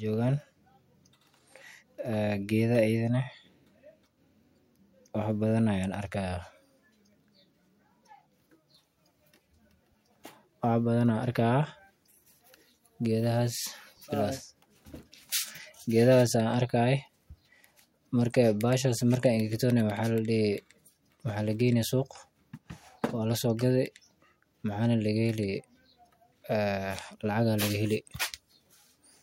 haaya geeda ayaan arki haaya bahashan marki aay engegeto suuqa ayaa lageyni lacag ayaa laga heli.